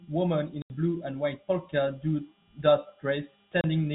woman in blue and white polka dot dress standing